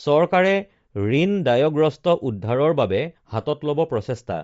চৰকাৰে ঋণদায়গ্ৰস্ত উদ্ধাৰৰ বাবে হাতত লব প্ৰচেষ্টা